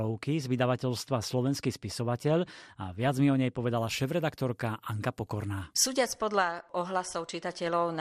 z vydavateľstva Slovenský spisovateľ a viac mi o nej povedala šéf-redaktorka Anka Pokorná. Súdiac podľa ohlasov čitateľov